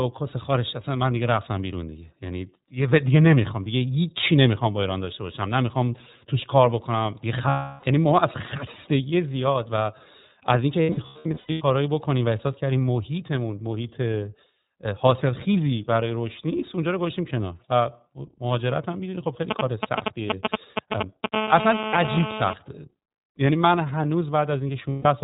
او کس خارج اصلا من دیگه رفتم بیرون دیگه یعنی دیگه, دیگه نمیخوام دیگه هیچی نمیخوام با ایران داشته باشم نمیخوام توش کار بکنم دیگه خستم یعنی ما از خستگی زیاد و از اینکه هی میخواستیم یه سری کارهایی بکنیم و احساس کردیم محیطمون محیط حاصل خیزی برای رشد نیست اونجا رو گوشتیم کنار و مهاجرت هم میدونی خب خیلی کار سختیه اصلا عجیب سخته یعنی من هنوز بعد از اینکه 16 سال